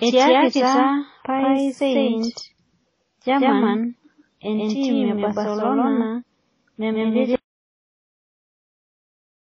Etiakita pais saint german entim e barcelona memirita